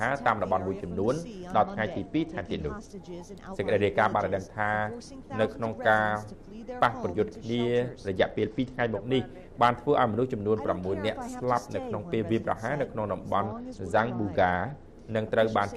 ហារតាមតំបន់មួយចំនួនដល់ថ្ងៃទី2ខែទៀតនោះសេចក្តីរាយការណ៍បានដឹងថា នៅក្នុងការប៉ះប្រយុទ្ធគ្នារយៈពេល2ថ្ងៃមកនេះបានធ្វើឲ្យមនុស្សចំនួន6នាក់ស្លាប់នៅក្នុងពេលវាប្រហារនៅក្នុងតំបន់ហ្សាំងប៊ូហ្កានិងត្រូវបានគ